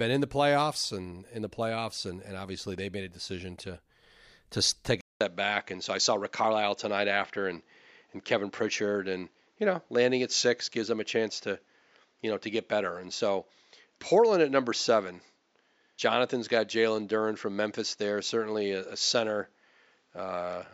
been in the playoffs and in the playoffs, and, and obviously they made a decision to to take a step back. And so I saw Rick Carlisle tonight after, and and Kevin Pritchard, and you know landing at six gives them a chance to you know to get better. And so Portland at number seven Jonathan's got Jalen Duren from Memphis there, certainly a, a center, uh,